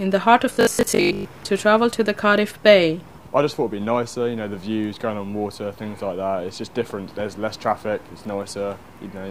in the heart of the city to travel to the Cardiff Bay. I just thought it'd be nicer, you know, the views, going on water, things like that. It's just different. There's less traffic, it's nicer, you know,